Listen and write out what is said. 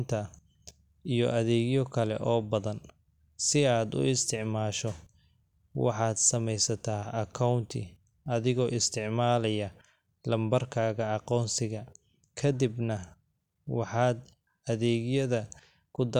iyo adeegyo kale oo badan. Si aad u isticmaasho, waxaad samaysataa akoonti adigoo isticmaalaya lambarkaaga aqoonsiga, kadibna waxaad adeegyada ku